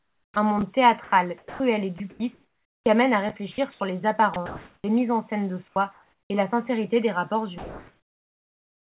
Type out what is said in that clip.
un monde théâtral, cruel et duplice qui amène à réfléchir sur les apparences, les mises en scène de soi et la sincérité des rapports humains.